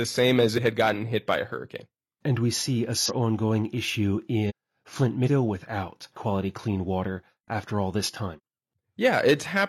same as it had gotten hit by a hurricane. And we see a similar ongoing issue in Flint, still without quality clean water after all this time. Yeah, it's